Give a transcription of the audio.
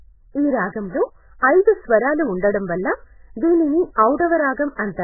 ఈ రాగంలో ఐదు స్వరాలు ఉండడం వల్ల దీనిని ఔడవ రాగం